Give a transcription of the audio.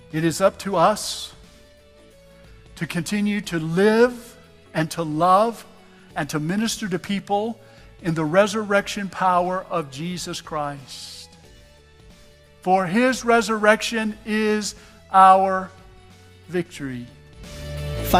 It is up to us to continue to live and to love and to minister to people in the resurrection power of Jesus Christ. For his resurrection is our victory.